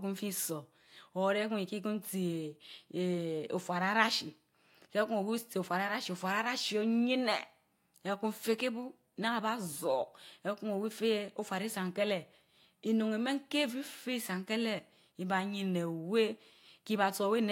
kun feh tso or reh kun ikii kun tsii eee ee ofara arashil, keh kun owi tso ofara arashi Ofara arashii Oyineh ekun teh rooh bu naa abaa zior, ekun owii teh ofara isankele innun imehn ken fifen isankehleh ibayineh weh hii ba tso weh